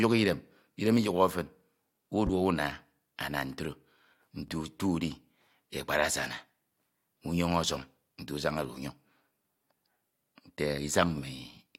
uyọho una ana ntro nte utu udi ekpad asad. Unyoñ ọsọñ nte usañade unyoñi. Nte isañ mmi